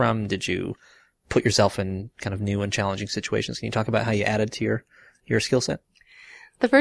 from did you put yourself in kind of new and challenging situations can you talk about how you added to your your skill set the first